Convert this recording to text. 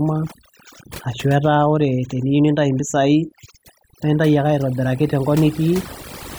ashu etaa ore teniyu nintayi impisai naintai ake aitobiraki tenkop nitii